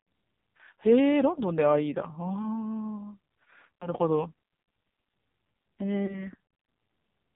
へえ、ロドンではいいだ。ああ、るほど。へえ、